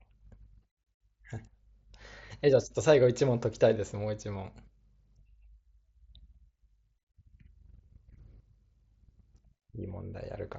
え、じゃあちょっと最後一問解きたいです、もう一問。いい問題やるか